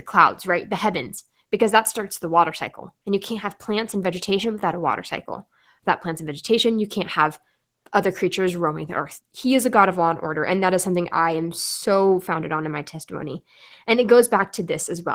clouds, right, the heavens, because that starts the water cycle. And you can't have plants and vegetation without a water cycle. Without plants and vegetation, you can't have other creatures roaming the earth. He is a god of law and order, and that is something I am so founded on in my testimony. And it goes back to this as